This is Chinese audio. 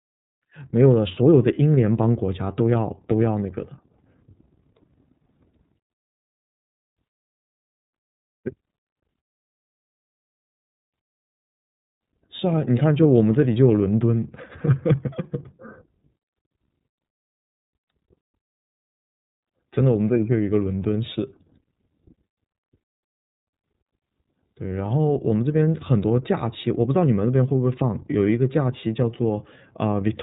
没有的，所有的英联邦国家都要都要那个的。是啊，你看，就我们这里就有伦敦，真的，我们这里就有一个伦敦市。对，然后我们这边很多假期，我不知道你们那边会不会放，有一个假期叫做啊、呃